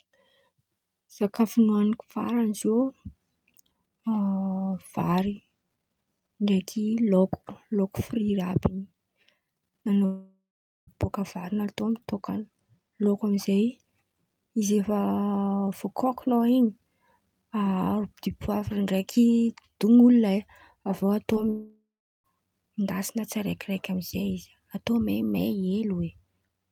Sakafo nohan̈iko faran̈y ziô: vary ndraiky laôko, laôko firiry in̈y àby in̈y. Nanaovan̈ana baka vary natao mitôkan̈a, laôko amy zay, izy efa vôkaokon̈ao in̈y aharo dipoavra ndraiky dongolo lay, avô atao endasin̈a tsiraikaraiky amy zay izy, atao maimay hely oe.